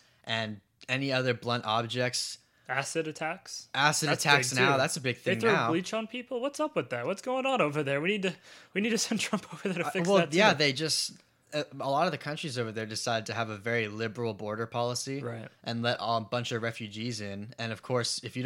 and any other blunt objects. Acid attacks. Acid that's attacks now. Too. That's a big thing. They throw now. bleach on people. What's up with that? What's going on over there? We need to we need to send Trump over there to uh, fix uh, well, that. Yeah, they just uh, a lot of the countries over there decide to have a very liberal border policy right. and let a bunch of refugees in. And of course, if you